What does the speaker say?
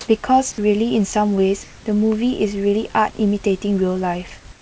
because really in some ways the movie is really art imitating real life